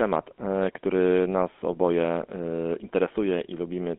temat, e, który nas oboje e, interesuje i lubimy,